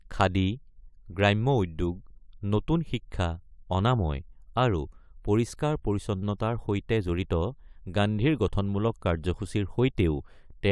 খাদী, গ্ৰাম্য উদ্যোগ, নতুন শিক্ষা, অনাময় আৰু পৰিষ্কাৰ-পৰিচ্ছন্নতাৰ সৈতে জড়িত গান্ধীৰ গঠনমূলক কাৰ্যসূচীৰ সৈতেও